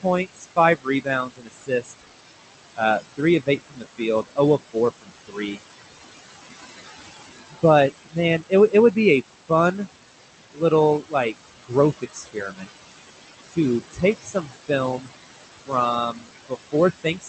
points, five rebounds, and assist, uh, three of eight from the field, 0 of four from three but man, it w- it would be a fun little like growth experiment to take some film from before Thanksgiving